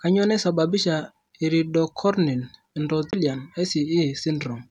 Kanyioo naisababisha iridocorneal endothelian (ICE) syndrome?